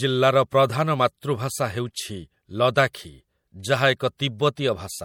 ଜିଲ୍ଲାର ପ୍ରଧାନ ମାତୃଭାଷା ହେଉଛି ଲଦାଖୀ, ଯାହା ଏକ ତିବ୍ଦତୀୟ ଭାଷା